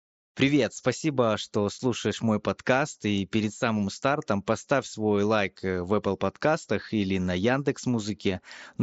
Привет, спасибо, что слушаешь мой подкаст, и перед самым стартом поставь свой лайк э, в Apple подкастах или на Яндекс Музыке,